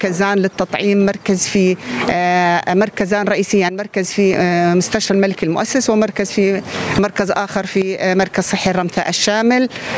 مركزان للتطعيم مركز في آه، مركزان رئيسيان يعني مركز في آه، مستشفى الملك المؤسس ومركز في مركز آخر في مركز صحي الرمثة الشامل